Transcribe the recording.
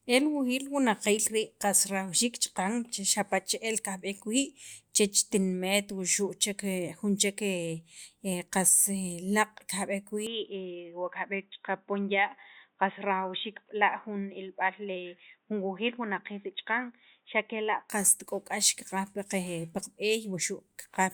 El wujiil wunaqiil rii' qas rajawxiik chaqan che xapa' che'el kajb'eek wii' chech tinimet wuxu' chek jun chek qas laaq' kajb'eek wii', wo qajb'eek ch'aqap poon ya' qas rajawxiik b'la' jun ilb'al, jun wujiil wunaqaiil rii' chaqan, xa' kela' qast k'o k'ax kiqaj pi qab'eey wuxu' kiqaj